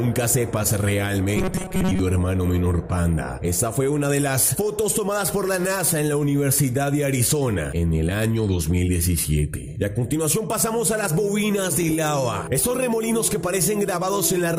nunca sepas realmente, querido hermano menor panda. Esa fue una de las fotos tomadas por la NASA en la universidad de Arizona en el año 2017. Y a continuación pasamos a las bobinas de lava. Estos remolinos que parecen grabados en las